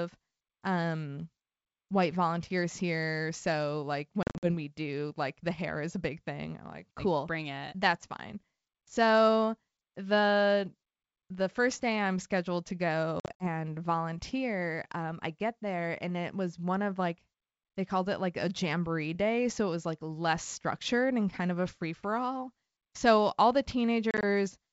um, white volunteers here so like when when we do like the hair is a big thing I'm like cool like, bring it that's fine so the the first day I'm scheduled to go and volunteer, um, I get there and it was one of like, they called it like a jamboree day. So it was like less structured and kind of a free for all. So all the teenagers